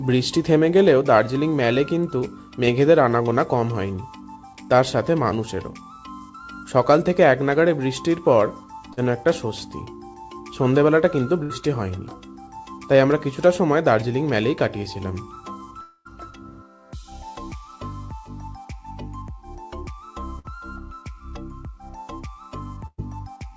বৃষ্টি থেমে গেলেও দার্জিলিং ম্যালে কিন্তু মেঘেদের আনাগোনা কম হয়নি তার সাথে মানুষেরও সকাল থেকে এক নাগাড়ে বৃষ্টির পর যেন একটা স্বস্তি সন্ধেবেলাটা কিন্তু বৃষ্টি হয়নি তাই আমরা কিছুটা সময় দার্জিলিং ম্যালেই কাটিয়েছিলাম